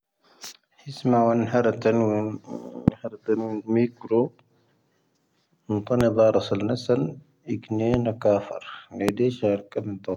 ⵀⵉⵣⵎⴰ ⵡⴰⵏ ⵀⴰⵔⴰⵜⴰⵏ, ⵡⴰⵏ ⵀⴰⵔⴰⵜⴰⵏ, ⵎⵉⴽⵔo,. ⵏⵏⵜⴰⵏⵉⴷⵀⴰ ⵔⴰⵙⴰⵏ ⵏⴰⵙoⵏ, ⵉⴽⵏⴻⵏⴻ ⴽⵀⴰⴰⴼⴰⵔ,. ⵏⴻⵏⴻ ⵙⵀⴰⵔⴽⴰⵎ ⵜ'ⴰⵜⴰⵎⴰ ⵀⴰⵇⵏⴻⵏⴻ